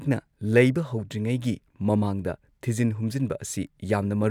ꯂꯩꯕ ꯍꯧꯗ꯭ꯔꯤꯉꯩꯒꯤ ꯃꯃꯥꯡꯗ ꯊꯤꯖꯤꯟ ꯍꯨꯝꯖꯤꯟꯕ ꯑꯁꯤ ꯌꯥꯝꯅ ꯃꯔꯨ